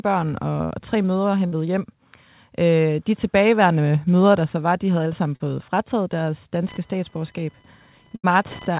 børn og, og tre mødre hentet hjem. Øh, de tilbageværende mødre, der så var, de havde alle sammen fået frataget deres danske statsborgerskab. I marts der afgjorde